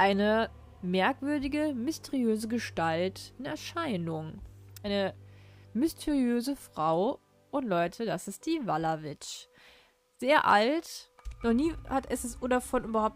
eine merkwürdige, mysteriöse Gestalt in Erscheinung. Eine mysteriöse Frau und Leute, das ist die Walawitsch. Sehr alt, noch nie hat SSO davon überhaupt